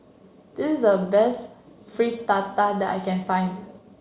this is the best Fritada that I can find